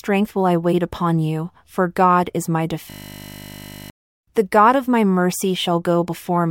strength will I wait upon you, for God is my defense. The God of my mercy shall go before